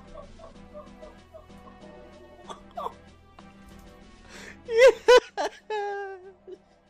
yeah.